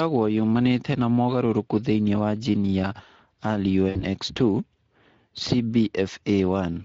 ĩkoragwo yumanĩte na mogarũrũku thĩinĩ wa jini ya RUNX2 (CBFA1).